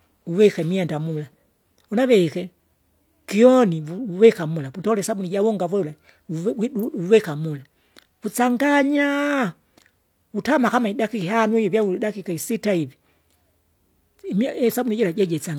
uvike imwenda mula, unavike gyoni vu- vuvika mula putoli ijawunga vula uvui widudu uvika uvika mula, kusanganyanya, vutama idaika ihano ivi au idakika isita ivi, vimye isabuni jira